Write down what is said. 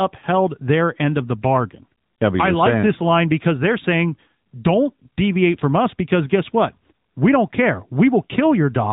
upheld their end of the bargain. Yeah, but I like saying- this line because they're saying don't deviate from us because guess what? we don't care. We will kill your